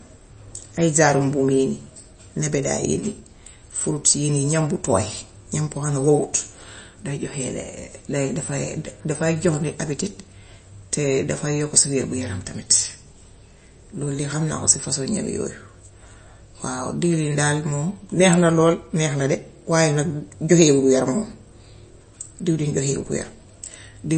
ay genre u mbuum yi, nebedaay, fruit yii nii, ñam bu tooy. ñam boo xam ne hohut, day joxe lergi dafay dafay jox nit appétit, te dafay yokku sa wér-gu-yaram tamit. Lool lii ham naa ko ci façon ñam yi yooyu. Waaw diwlin daal neex na lool, neex na de waaye nag du joxe wér-gu-yaram, diwlin du joxe wér-gu-yaram. Diw